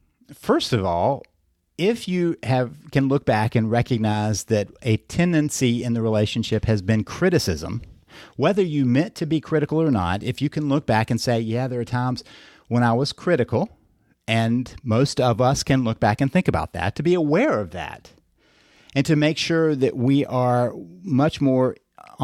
First of all, if you have can look back and recognize that a tendency in the relationship has been criticism, whether you meant to be critical or not, if you can look back and say, yeah, there are times when I was critical and most of us can look back and think about that, to be aware of that, and to make sure that we are much more